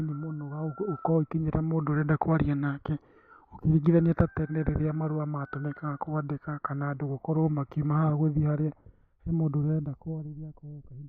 mũno gagũkorwo ũgĩkinyĩra mũndũ ũrenda kwaria nake, ũkĩringithania ta tene rĩrĩa marũa matũmĩkaga kwandĩka kana andũ gũkorwo makiuma haha gũthiĩ harĩa he mũndũ ũrĩa ũrenda kwarĩria